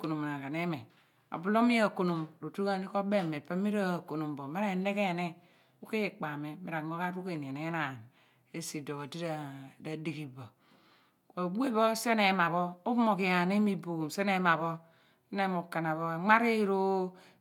konom neghan imi ebulo mi ekonom rotu ghaani ko bem ipe mi ra konom me me re nighe ni ku ki ikpo ami mi ra ra ango ghan rughuenien enaan esi idue pho odi ra dighi bo awe pho sien ema pho upomoghi ani imi iboom sien ema pho sien ema okana pho anmaniiro